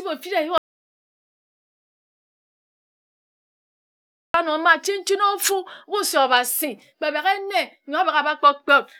chəbhe ofiraeyo ano mma chenchen ofu wut se obhasi kpe baghe nne nyo a bhak a bha kpo kpe wut